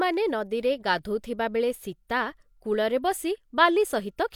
ନଦୀରେ ଗାଧୋଉଥିବା ବେଳେ ସୀତା କୂଳରେ ବସି ବାଲି ସହିତ